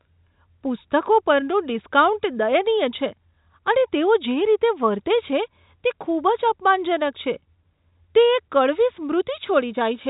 પુસ્તકો પરનું ડિસ્કાઉન્ટ દયનીય છે અને તેઓ જે રીતે વર્તે છે તે ખૂબ જ અપમાનજનક છે. તે એક કડવી સ્મૃતિ છોડી જાય